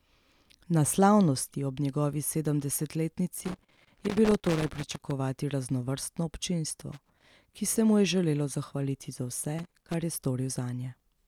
Na slavnosti ob njegovi sedemdesetletnici je bilo torej pričakovati raznovrstno občinstvo, ki se mu je želelo zahvaliti za vse kar je storil zanje.